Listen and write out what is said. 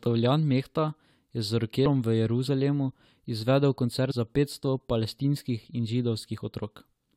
Svetovljan Mehta je z orkestrom v Jeruzalemu izvedel koncert za petsto palestinskih in židovskih otrok.